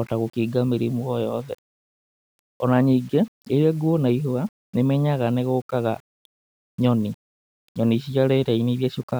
gũkinga mĩrimũ o yothe. Ona ningĩ rĩrĩa nguona ihũa nĩmenyaga nĩgũkaga nyoni, nyoni cia rĩera-inĩ iria ciũkaga